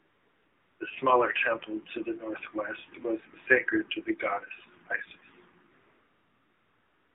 The smaller temple to the northwest was sacred to the goddess Isis.